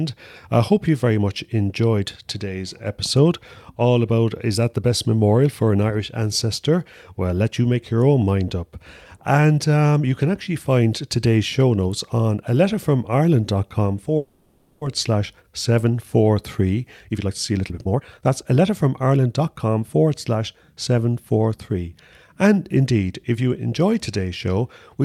I hope you very much enjoyed today's episode. All about is that the best memorial for an Irish ancestor? Well, let you make your own mind up. And um, you can actually find today's show notes on a letter from Ireland.com forward slash 743 if you'd like to see a little bit more. That's a letter from Ireland.com forward slash 743. And indeed, if you enjoyed today's show,